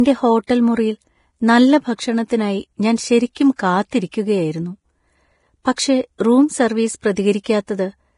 എന്‍റെ ഹോട്ടൽ മുറിയിൽ നല്ല ഭക്ഷണത്തിനായി ഞാൻ ശരിക്കും കാത്തിരിക്കുകയായിരുന്നു, പക്ഷേ റൂം സർവീസ് പ്രതികരിക്കാത്തത്